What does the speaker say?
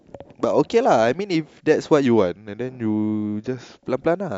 but okay lah I mean if that's what you want and then you just plant plant